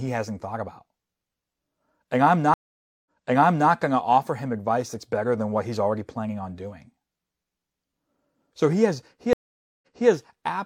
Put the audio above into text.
he hasn't thought about. And I'm not going to offer him advice that's better than what he's already planning on doing. So he has, he has